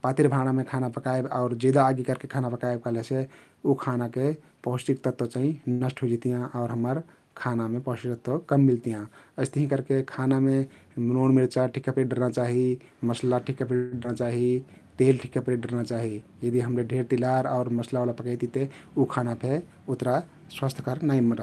पातिर भाँढमे खाना पकाइब आउ जेदा आगिमे खाना पकाइब कहलेसे उ खानाके पौष्टिक तत्व नष्ट हुइजितियाँ आउर हम्मर खानामे पौष्टिक तत्व कम मिल्तियाँ । अइस्तहिं करके खानामे नोन मिर्चा ठिक्के परिक डर्ना चाहि, मसला ठिक्के परिक डर्ना चाहि, तेल ठिक्के परिक डर्ना चाहि । यदि हम्रे ढेर तिलार आउ मसला ओला पकैतिते उ खाना फेर उत्रा स्वास्थकर नाइ